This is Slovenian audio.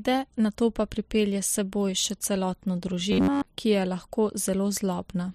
pride, nato pa pripelje s seboj še celotno družino, ki je lahko zelo zlobna.